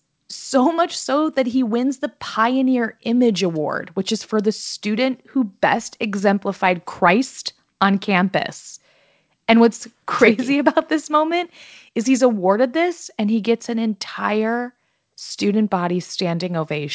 so much so that he wins the Pioneer Image Award, which is for the student who best exemplified Christ on campus. And what's crazy about this moment is he's awarded this and he gets an entire student body standing ovation.